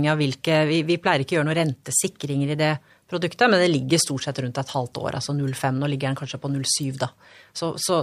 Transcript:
av hvilke Vi, vi pleier ikke å gjøre noen rentesikringer i det produktet, men det ligger stort sett rundt et halvt år, altså 0,5. Nå ligger den kanskje på 0,7, da. Så, så,